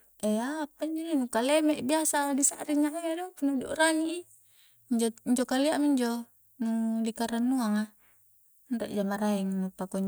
apanjo deh nu kaleme biasa di sakring nyaha iya do punna di ukrang i injo-injo kalia minjo nu di karannuang a nreja maraeng nu pakunjoa